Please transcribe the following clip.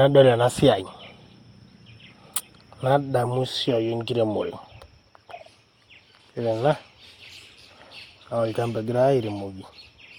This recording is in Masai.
tenadol ena siai nadamu esiai e nkiremore. Ore ena naa olchamba egirai airemoki